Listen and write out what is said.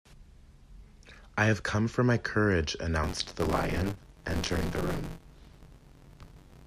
"I have come for my courage," announced the Lion, entering the room.